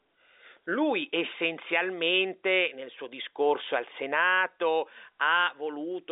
Lui essenzialmente nel suo discorso al Senato ha voluto